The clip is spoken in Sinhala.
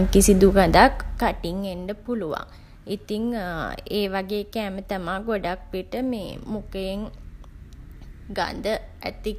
යම්කිසි දුගඳක් කටින් එන්න පුළුවන්. ඉතින් ඒ වගේ කෑම තමා ගොඩක්විට මේ මුඛයෙන් ගඳ ඇති